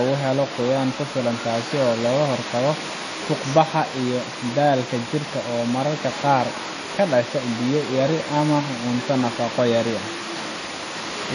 oo waxa laqooyan kufilan taasi oo lagahortago fuqbaxa iyo daalka jirka oo mararka qaar kadashta biyo yari iyo cunto nafaqo yari.